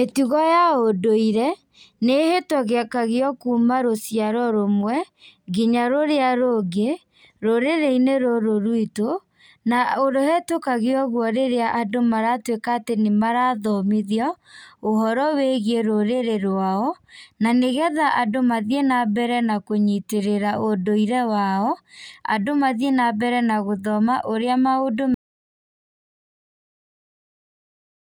Mĩtugo ya ũndũire, nĩ ĩhĩtũgio kuma rũciaro rũmwe nginya rũrĩa rũngĩ, rũrĩrĩinĩ rũrũ rwitũ, na ũhetũkagio ũguo rĩrĩa andũ maratuĩka atĩ nĩmarathomithio, ũhoro wĩgiĩ rũrĩrĩ rwao, na nĩgetha andũ mathiĩ nambere na kũnyitĩrĩra ũndũire wao, andũ mathiĩ nambere nagũthoma ũrĩa maũndũ